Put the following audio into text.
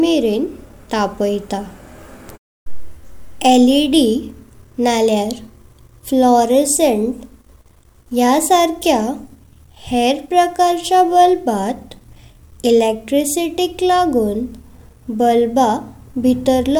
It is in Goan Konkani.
जाईमेरें तापएता। एलईडी नलयर फ्लोरोसेंट ह्या सारक्या ह्येर प्रकरणचा बल्बात इलेक्ट्रिसिटीक लागूं बल्ब भीतर्लो